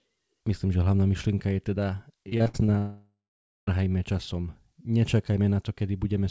Myslím, že hlavná myšlienka je teda jasná, nemrhajme časom, nečakajme na to, kedy budeme